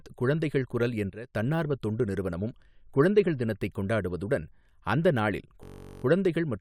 குழந்தைகள் குரல் என்ற தன்னார்வத் தொண்டு நிறுவனமும் குழந்தைகள் தினத்தைக் கொண்டாடுவதுடன், அந்த நாளில் குழந்தைகள்